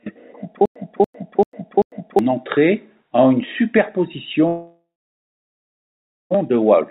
Elle décompose en entrée en une superposition de Walsh.